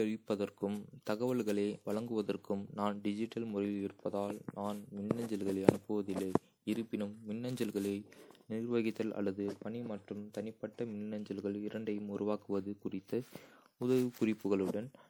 பதிலளிப்பதற்கும் தகவல்களை வழங்குவதற்கும் நான் டிஜிட்டல் முறையில் இருப்பதால் நான் மின்னஞ்சல்களை அனுப்புவதில்லை. இருப்பினும், மின்னஞ்சல்களை நிர்வகித்தல் அல்லது பணி மற்றும் தனிப்பட்ட மின்னஞ்சல்கள் இரண்டையும் உருவாக்குவது குறித்த உதவிக்குறிப்புகளுடன்